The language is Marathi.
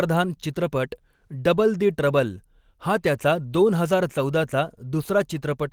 चित्रपट 'डबल दी ट्रबल' हा त्याचा दोन हजार चौदाचा दुसरा चित्रपट